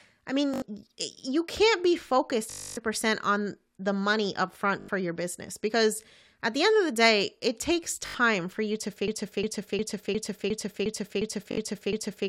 I mean, you can't be focused 100% on the money up front for your business because at the end of the day, it takes time for you figure